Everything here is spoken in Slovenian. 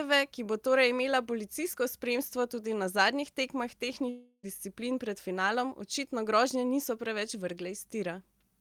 ki bo torej imela policijsko spremstvo tudi na zadnjih tekmah tehničnih disciplin pred finalom, očitno grožnje niso preveč vrgle iz tira.